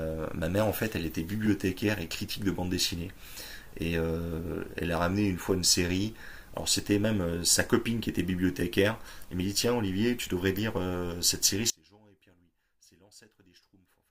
euh, ma mère en fait, elle était bibliothécaire et critique de bande dessinée. Et euh, elle a ramené une fois une série. Alors c'était même euh, sa copine qui était bibliothécaire. Elle m'a dit tiens Olivier, tu devrais lire euh, cette série,